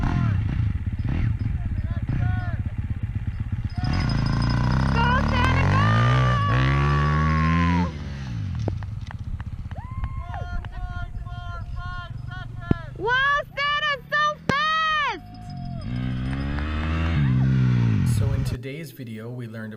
learned